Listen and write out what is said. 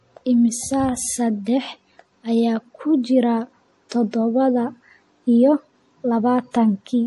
Immisa saddex ayaa ku jira toddoba iyo labaatankii?